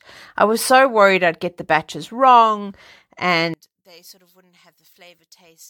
I was so worried I'd get the batches wrong and they sort of wouldn't have the flavor, taste,